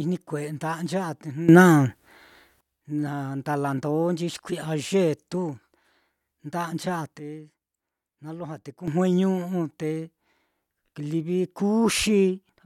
jnɨ kue'e nda'ancha te na na ndalandonchi, xi kui'ya yetu nda'ancha'a te lujua te kujueñu'u te kuxi.